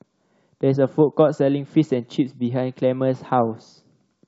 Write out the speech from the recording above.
there is a food court selling Fish and Chips behind Clemma's house